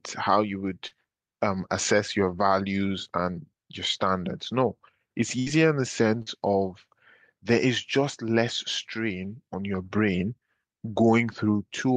how you would um, assess your values and your standards. No, it's easier in the sense of there is just less strain on your brain going through two